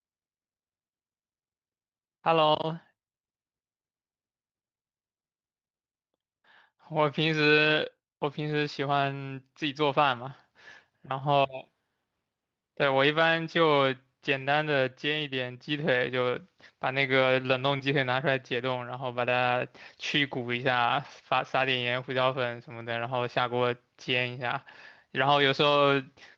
Hello，我平时我平时喜欢自己做饭嘛，然后对我一般就简单的煎一点鸡腿，就把那个冷冻鸡腿拿出来解冻，然后把它去骨一下，撒撒点盐、胡椒粉什么的，然后下锅煎一下。然后有时候